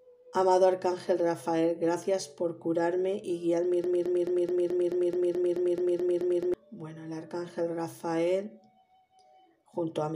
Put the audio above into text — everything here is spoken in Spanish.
Amado arcángel Rafael, gracias por curarme y guiar mi Bueno, el arcángel Rafael, junto a